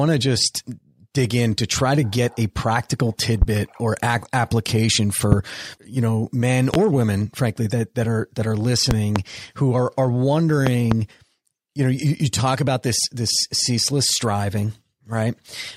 want to just dig in to try to get a practical tidbit or application for you know men or women frankly that that are that are listening who are are wondering you know you, you talk about this this ceaseless striving right